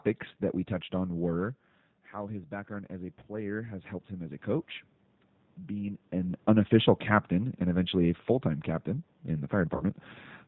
topics that we touched on were how his background as a player has helped him as a coach, being an unofficial captain and eventually a full time captain in the fire department,